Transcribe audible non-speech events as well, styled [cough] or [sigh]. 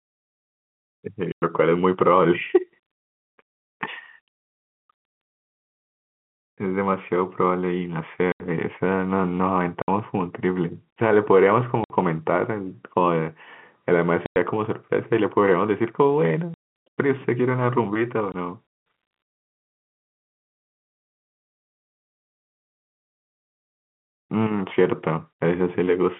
eh, lo cual es muy probable. [laughs] Es demasiado probable y no sé, esa o no, nos aventamos como un triple. O sea, le podríamos como comentar, el- como el, el almuerzo sería como sorpresa y le podríamos decir como, bueno, pero usted quiere una rumbita o no. Mm, cierto, a eso sí le gusta